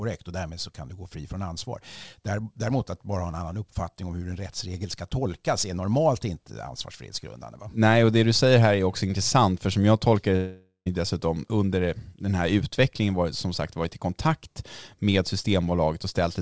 korrekt och därmed så kan du gå fri från ansvar. Däremot att bara ha en annan uppfattning om hur en rättsregel ska tolkas är normalt inte ansvarsfrihetsgrundande. Va? Nej, och det du säger här är också intressant för som jag tolkar det ju dessutom under den här utvecklingen varit, som sagt varit i kontakt med Systembolaget och ställt